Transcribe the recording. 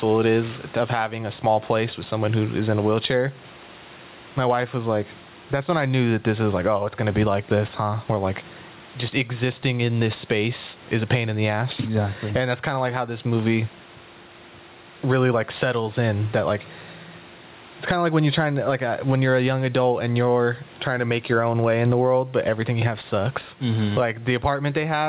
it is of having a small place with someone who is in a wheelchair. My wife was like, that's when I knew that this is like, oh, it's going to be like this, huh? Where like just existing in this space is a pain in the ass. Exactly. And that's kind of like how this movie really like settles in that like it's kind of like when you're trying to like uh, when you're a young adult and you're trying to make your own way in the world but everything you have sucks mm-hmm. like the apartment they have